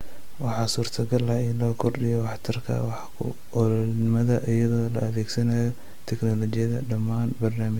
Waxaa suurtogal ah in la kordhiyo waxtarka-wax-ku-oolnimada iyadoo la adeegsanayo tignoolajiyada dhammaan barnaamijyada.